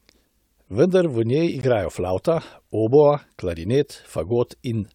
Vendar v njej igrajo flavta, oboa, klarinet, fagot in